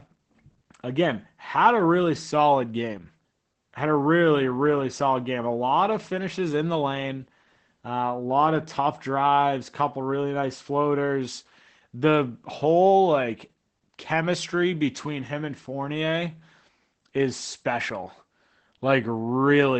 again, had a really solid game. Had a really, really solid game. A lot of finishes in the lane, uh, a lot of tough drives, couple really nice floaters. The whole like chemistry between him and Fournier is special. Like really